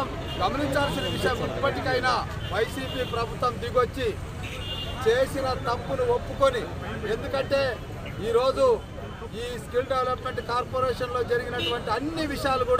గమనించాల్సిన విషయం ఇప్పటికైనా వైసీపీ ప్రభుత్వం దిగొచ్చి చేసిన తప్పును ఒప్పుకొని ఎందుకంటే ఈరోజు ఈ స్కిల్ డెవలప్మెంట్ కార్పొరేషన్లో జరిగినటువంటి అన్ని విషయాలు